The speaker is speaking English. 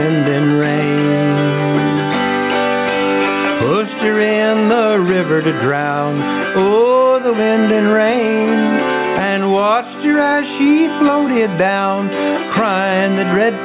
wind and rain. Pushed her in the river to drown. Oh, the wind and rain. And watched her as she floated down crying the dreadful